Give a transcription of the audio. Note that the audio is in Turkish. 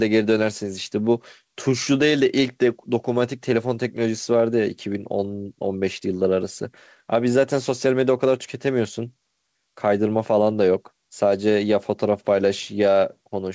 geri dönersiniz işte bu tuşlu değil de ilk de dokunmatik telefon teknolojisi vardı ya 2010-15'li yıllar arası. Abi zaten sosyal medya o kadar tüketemiyorsun. Kaydırma falan da yok. Sadece ya fotoğraf paylaş ya konuş.